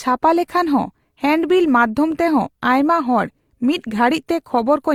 ᱪᱷᱟᱯᱟ ᱞᱮᱠᱷᱟᱱ ᱦᱚᱸ ᱦᱮᱱᱰᱵᱤᱞ ᱢᱟᱫᱽᱫᱷᱚᱢ ᱛᱮᱦᱚᱸ ᱟᱭᱢᱟ ᱦᱚᱲ ᱢᱤᱫ ᱜᱷᱟᱹᱲᱤᱡᱛᱮ ᱠᱷᱚᱵᱚᱨ ᱠᱚ